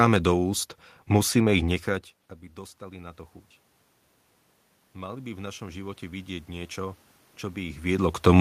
do úst, musíme ich nechať, aby dostali na to chuť. Mali by v našom živote vidieť niečo, čo by ich viedlo k tomu,